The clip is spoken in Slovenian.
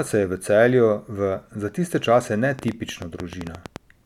se je v Celju v, za tiste čase, netipično družino.